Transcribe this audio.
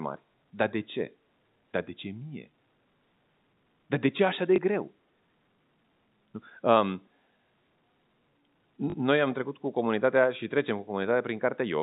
mari. Dar de ce? Dar de ce mie? Dar de ce așa de greu? Um, noi am trecut cu comunitatea și trecem cu comunitatea prin cartea Iov